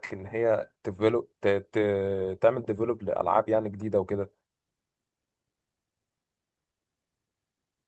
ان هي تفلو... ت... ت... تعمل ديفلوب لالعاب يعني جديده وكده